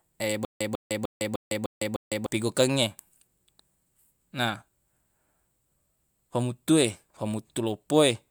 appigaukengnge na famuttu e famuttu loppo e